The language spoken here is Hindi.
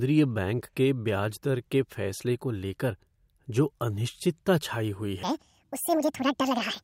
बैंक के ब्याज दर के फैसले को लेकर जो अनिश्चितता छाई हुई है उससे मुझे थोड़ा डर लग रहा है।